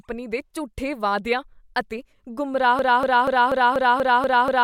company ਦੇ ਝੂਠੇ ਵਾਅਦੀਆਂ ਅਤੇ ਗੁੰਮਰਾਹਕੁੰਨ